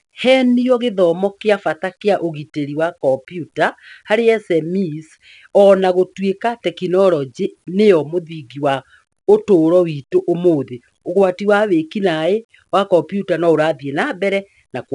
:gĩthomo kĩa bata kĩa ũgitĩri wa kompiuta harĩ SMEs O na gũtuĩka tekinoronjĩ nĩyo mũthingi wa ũtũũro witũ ũmũthĩ, ũgwati wa wĩki-naĩ wa komputa no ũrathiĩ na mbere na